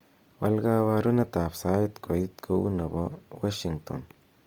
wal koborunet ab sait koit neu nebo washington